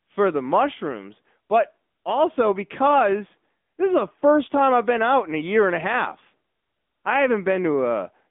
for the mushrooms, but also because this is the first time I've been out in a year and a half. I haven't been to a